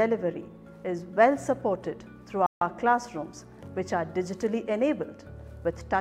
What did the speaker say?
delivery is well supported through our classrooms which are digitally enabled with